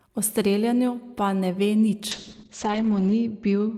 O streljanju pa ne ve nič, saj mu ni bil